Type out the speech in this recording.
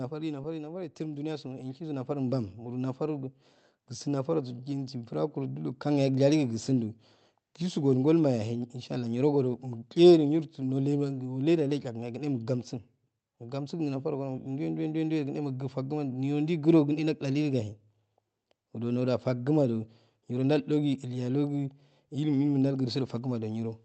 natare natare nafera bam uro nafar cso ishinso nafere bam uro nafara cso shensi furakuro julo kanyaye uyali je sonju cheso uduko layeya ye inshallah yirokojo mucheyirosun yile ja jashayaye kinhe mukamsu mukamsukihi nafar ango juwe juwe juwe kmamogh fagma iro jikra kinye jaulali gaye ure nando ju fagmadu yirodaldoju elwakgo fagma junyiro